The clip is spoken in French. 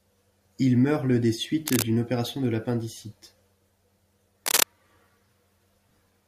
Il meurt le des suites d'une opération de l'appendicite.